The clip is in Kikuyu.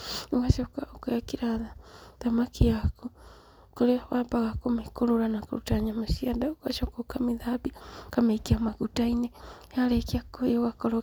ũgacoka ũgekĩra thamaki yaku kũrĩa wambaga kũmĩkũrũra na kũruta nyama cianda, ũgacoka ũkamĩthambia ũkamĩikia maguta-inĩ. Yarĩkia kũhĩa